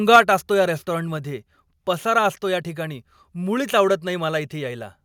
गोंगाट असतो या रेस्टॉरंटमध्ये, पसारा असतो या ठिकाणी, मुळीच आवडत नाही मला इथे यायला.